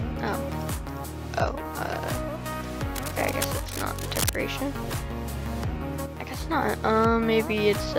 Oh. Oh, uh. Okay, I guess it's not a decoration. I guess not. Um, uh, maybe it's a